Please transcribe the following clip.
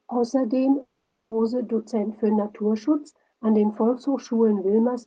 Außerdem Klose Dozent für Naturschutz an den Volkshochschulen Wilmersdorf